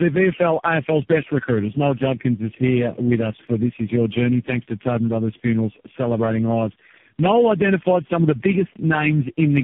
the VFL AFL's best recruiters. Noel Judkins is here with us for This Is Your Journey, thanks to Tobin Brothers Funerals Celebrating Lives. Noel identified some of the biggest names in the